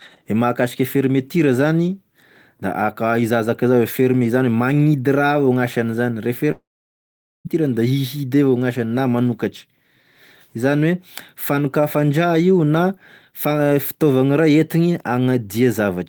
E mahakasiky fermeture zany, da ak- i zaka zà oe fermer, zany oe magnidy raha avao gn'asan'izany refa e fermeturany da hihidy avao gn'asany na manokatry, zany oe fanokafan-draha io na fa- fitaovagna ray entigny hagnadia zavatry.